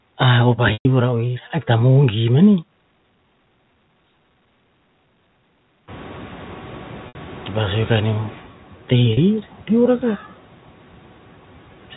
kopah hivi ra oer "a hik ta mongi mani? Kira pa sue kaneo, "teh rer, beor rakah."